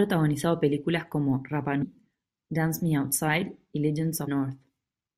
protagonizado películas como "Rapa-Nui", "Dance Me Outside" y "Legends of North".